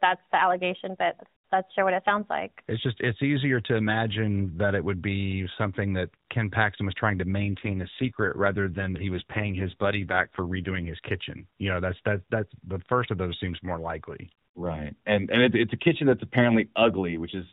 that's the allegation. But that's sure what it sounds like. It's just it's easier to imagine that it would be something that Ken Paxton was trying to maintain a secret rather than that he was paying his buddy back for redoing his kitchen. You know, that's that's that's the first of those seems more likely. Right. And and it, it's a kitchen that's apparently ugly, which is